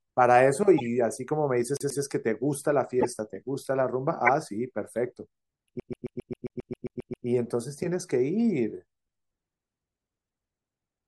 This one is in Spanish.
para eso y así como me dices que te gusta la fiesta, te gusta la rumba, ah, sí, perfecto. Y entonces tienes que ir.